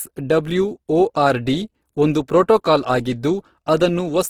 W O R D , ಒಂದು protocol ಆಗಿದ್ದು, ಅದನ್ನು